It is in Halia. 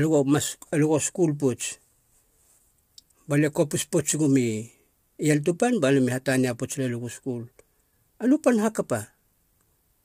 aliu go skul pouts balia kopis pouts guma i eltupan balia mi hatania pouts tsegu skul. Aliu pa hakapa